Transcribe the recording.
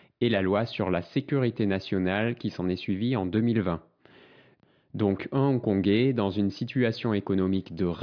et la loi sur la sécurité nationale qui s'en est suivie en 2020. Donc un Hongkongais, dans une situation économique de